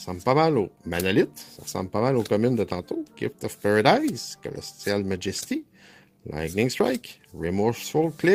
ressemble pas mal au Manolith, ça ressemble pas mal aux communes de tantôt. Gift of Paradise, Celestial Majesty, Lightning Strike, Remorseful